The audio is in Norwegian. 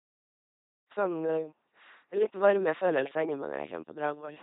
Får litt sånn litt varme følelser inni meg når jeg kjem på Dragvoll.